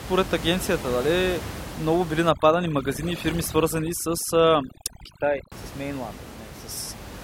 според агенцията, дали, много били нападани магазини и фирми, свързани с а, Китай, с Мейнланда, нали, с